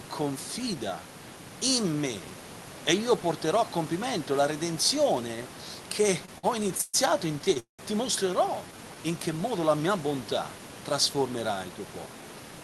confida in me e io porterò a compimento la redenzione che ho iniziato in te, ti mostrerò in che modo la mia bontà trasformerà il tuo cuore.